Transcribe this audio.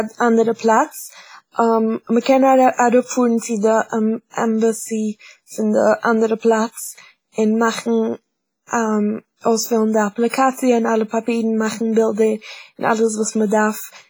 וו- אנדערע פלאץ. מ'קען אראפפארן צו די עמבעסי פון די אנדערע פלאץ און מאכן- אויספילן א אפליקאציע און מאכן בילדער- אלעס וואס מ'דארף